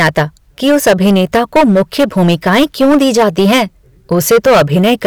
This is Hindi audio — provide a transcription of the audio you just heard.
आता कि उस अभिनेता को मुख्य भूमिकाएँ क्यों दी जाती हैं। उसे तो अभिनय